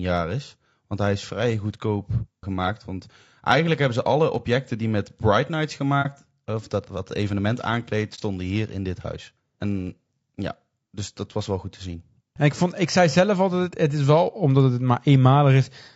jaar is. Want hij is vrij goedkoop gemaakt. Want eigenlijk hebben ze alle objecten die met Bright Nights gemaakt, of dat wat evenement aankleedt, stonden hier in dit huis. En ja, dus dat was wel goed te zien ik, vond, ik zei zelf altijd, het is wel, omdat het maar eenmalig is,